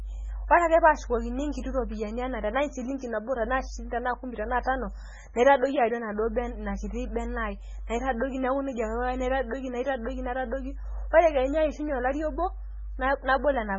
.ore ake paashukoni enkiti ropiyiani tenaa enchilingi nabo tenaa ,tenaa shirini ,tenaa tano naitadoiki enaduo ina kiti bene ai naitadoiki neaku nejia ake aiko ,naitadoiki naitadoiki naitadoiki ore kenya eishunye olari obo nabol ena